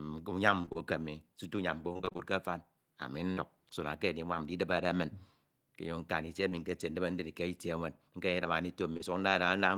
mme unyam mkpo eke mi, suto unyam mkpo nkokud ke afan ami nduk do that ekeme ndidibere min ke enyoñ nkan itie emi nketiede ndidi k'itie enwen nkenyende nyene ma ndito mmi sukhọ nda ada